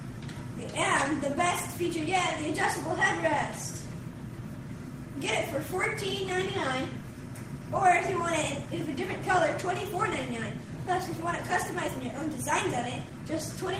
And the best feature yet, the adjustable headrest. Get it for $14.99 or if you want it in a different color, $24.99. Plus, if you want to customize your own designs on it, just